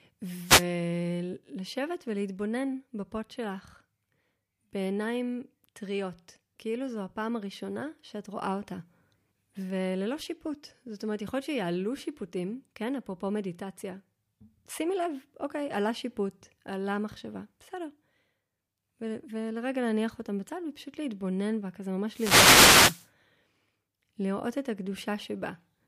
ולשבת ולהתבונן בפוט שלך בעיניים טריות, כאילו זו הפעם הראשונה שאת רואה אותה. וללא שיפוט. זאת אומרת, יכול להיות שיעלו שיפוטים, כן, אפרופו מדיטציה. שימי לב, אוקיי, עלה שיפוט, עלה מחשבה, בסדר. ולרגע להניח אותם בצד ופשוט להתבונן בה, כזה ממש לראות אותה. לראות את הקדושה שבה,